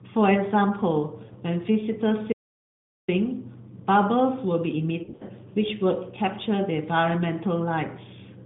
for example when visitors sits swing bubbles will be emitted which will capture the environmental lights